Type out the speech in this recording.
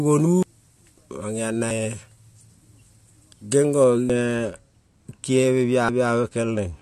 gonuvu ko mangeong nae, geng-go ginge kiere biave kel neng